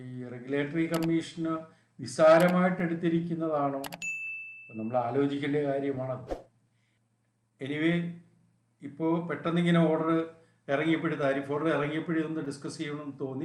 regulatory commission നിസ്സാരമായിട്ട് എടുത്തിരിക്കുന്നതാണോ നമ്മൾ ആലോചിക്കേണ്ട കാര്യമാണത് എനിവേ ഇപ്പോൾ പെട്ടെന്ന് ഇങ്ങനെ ഓർഡർ ഇറങ്ങിയപ്പോഴും താരിഫ് ഓർഡർ ഇറങ്ങിയപ്പോഴും ഇതൊന്ന് ഡിസ്കസ് ചെയ്യണമെന്ന് തോന്നി